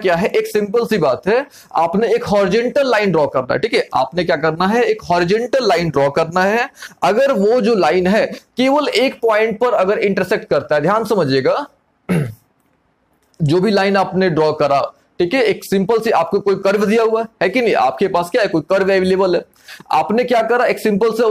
क्या है एक सिंपल सी बात है आपने एक हॉर्जेंटल लाइन ड्रॉ करना है ठीक है आपने क्या करना है एक हॉर्जेंटल लाइन ड्रॉ करना है अगर वो जो लाइन है केवल एक पॉइंट पर अगर इंटरसेक्ट करता है ध्यान समझिएगा जो भी लाइन आपने ड्रॉ करा ठीक है एक सिंपल सी आपको कोई कर्व दिया हुआ है, कि नहीं आपके पास क्या है कोई कर्व अवेलेबल है आपने क्या करा एक सिंपल से